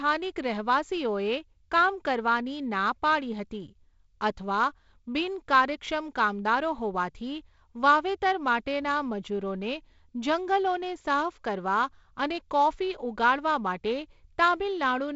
સ્થાનિક રહેવાસીઓએ કામ કરવાની ના પાડી હતી અથવા બિનકાર્યક્ષમ કામદારો હોવાથી, વાવેતર માટેના મજૂરોને જંગલોને સાફ કરવા અને કોફી ઉગાડવા માટે તામિલનાડુના